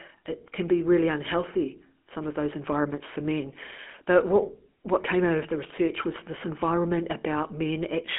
it can be really unhealthy, some of those environments for men. But what what came out of the research was this environment about men actually